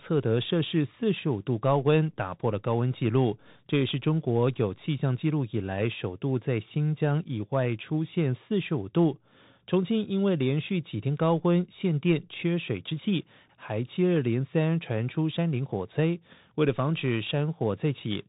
测得摄氏四十五度高温，打破了高温纪录。这也是中国有气象记录以来首度在新疆以外出现四十五度。重庆因为连续几天高温、限电、缺水之际，还接二连三传出山林火灾。为了防止山火再起，